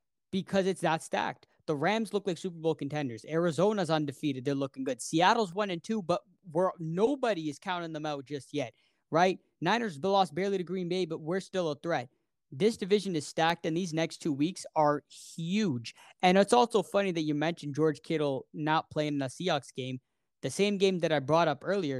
because it's that stacked. The Rams look like Super Bowl contenders. Arizona's undefeated. They're looking good. Seattle's one and two, but we're, nobody is counting them out just yet, right? Niners lost barely to Green Bay, but we're still a threat. This division is stacked, and these next two weeks are huge. And it's also funny that you mentioned George Kittle not playing the Seahawks game, the same game that I brought up earlier.